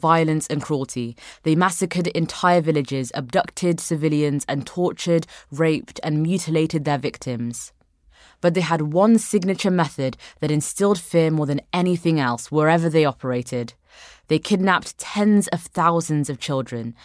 violence and cruelty. They massacred entire villages, abducted civilians, and tortured, raped, and mutilated their victims. But they had one signature method that instilled fear more than anything else wherever they operated. They kidnapped tens of thousands of children,